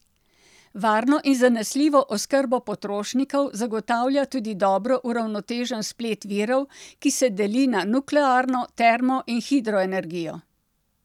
Varno in zanesljivo oskrbo potrošnikov zagotavlja tudi dobro uravnotežen splet virov, ki se deli na nuklearno, termo in hidroenergijo.